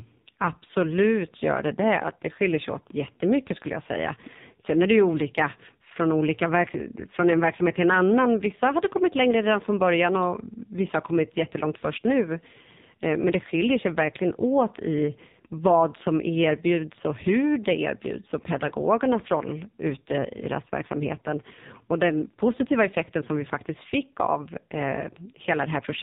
Absolut gör det det, det skiljer sig åt jättemycket skulle jag säga. Sen är det ju olika från, olika verks från en verksamhet till en annan. Vissa hade kommit längre redan från början och vissa har kommit jättelångt först nu. Eh, men det skiljer sig verkligen åt i vad som erbjuds och hur det erbjuds och pedagogernas roll ute i rastverksamheten. Och den positiva effekten som vi faktiskt fick av eh, hela det här